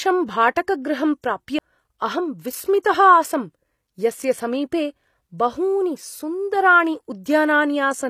भाटकगृहं प्राप्य अहं विस्मितः आसं, यस्य समीपे बहूनि सुन्दराणि उद्यानानि आसन्।